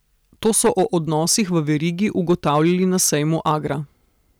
To so o odnosih v verigi ugotavljali na sejmu Agra.